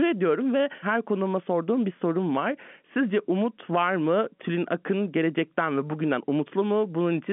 ediyorum ve her konuma sorduğum bir sorum var. Sizce umut var mı? Tülin Akın gelecekten ve bugünden umutlu mu? Bunun için